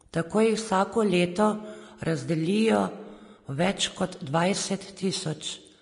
Tako jih vsako leto razdelijo več kot dvajset tisoč.